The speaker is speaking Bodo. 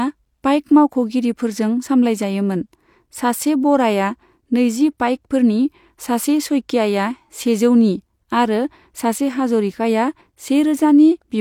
पाइक मावख'गिरिफोरजों सामलायजायोमोन, सासे बराया नैजि पाइकफोरनि, सासे सइकियाआ सेजौनि आरो सासे हाज'रिकाया सेरोजानि